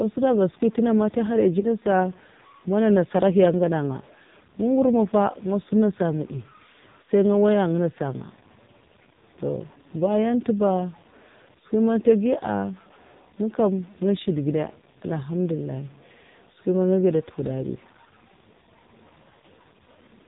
suna gèd skwi nhi tènga man ta gakasata mana nasara hi ai gata nyè'lo nga bayan tè'ba skwi man tè giya ah' nga shiud gèd' kumba alhamdulilah skwi mamn ngè gèdè' ntè hwuda ah bi'